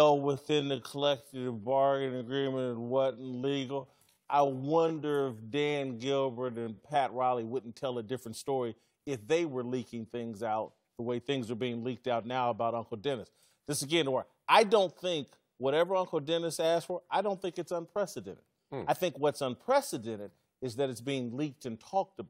within the collective bargaining agreement and wasn't legal. I wonder if Dan Gilbert and Pat Riley wouldn't tell a different story if they were leaking things out the way things are being leaked out now about Uncle Dennis. This again, or I don't think whatever Uncle Dennis asked for, I don't think it's unprecedented. Mm. I think what's unprecedented is that it's being leaked and talked